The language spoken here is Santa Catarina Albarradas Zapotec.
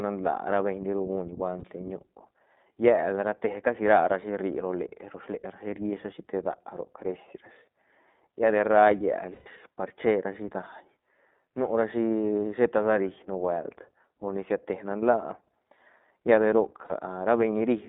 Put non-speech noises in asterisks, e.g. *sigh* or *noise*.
nan laa rabeñ turu guñ huant len ñu llel rate casi ra rashi rri lo slerashi riishrashi te dä roc reis rashi lla de ra lleil ish par cherashi daiñ nurashi sheta sa ri nubuelt por ni siate nan laa lla de roc *hesitation* ra beiñ ni ri